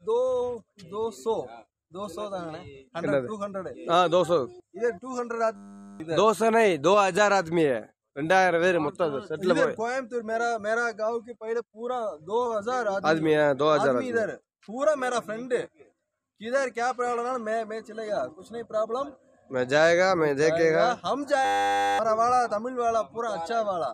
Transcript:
hundred two hundred हाँ दो सौ इधर टू हंड्रेड आदमी दो सौ नहीं दो हजार आदमी है ரெண்டாயிரம் பேர் மொத்தம் गांव के पहले पूरा 2000 आदमी है 2000 आदमी इधर पूरा मेरा फ्रेंड किधर क्या प्रॉब्लम है मैं मैं चलेगा कुछ नहीं प्रॉब्लम मैं जाएगा मैं देखेगा हम जाएगा हमारा वाला तमिल वाला पूरा अच्छा वाला